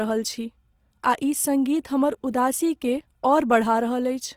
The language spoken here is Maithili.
रहल छी आ ई सङ्गीत हमर उदासीकेँ आओर बढ़ा रहल अछि।